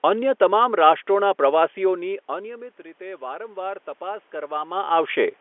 અન્ય તમામ રાષ્ટ્રોના પ્રવાસીઓની અનિયમિત રીતે વારંવાર તપાસ કરવામાં આવશે.